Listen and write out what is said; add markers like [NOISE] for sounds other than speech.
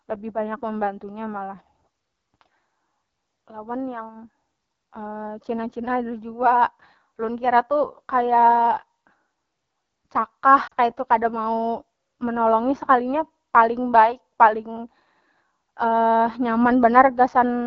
lebih banyak membantunya malah. Lawan yang cina- cina tu jua ulun kira tu kaya cakah kaitu kada mau menolongi sekalinya paling baik paling [HESITATION] nyaman banar gasan